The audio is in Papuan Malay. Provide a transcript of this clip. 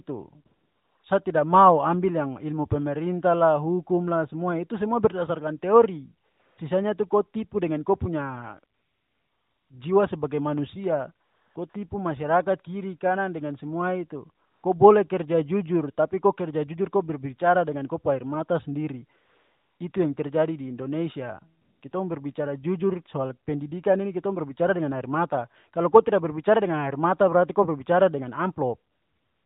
itu. Sa tidak mau ambil yang ilmu pemerintah lah, hukum lah, semua itu semua berdasarkan teori, sisanya tu ko tipu dengan ko punya jiwa sebagai manusia, ko tipu masyarakat kiri kanan dengan semua itu. Ko boleh kerja jujur tapi ko kerja jujur ko berbicara dengan ko pu air mata sendiri. Itu yang terjadi di indonesia. Kitong berbicara jujur soal pendidikan ini kitong berbicara dengan air mata. Kalau ko tidak berbicara dengan air mata berarti ko berbicara dengan amplop.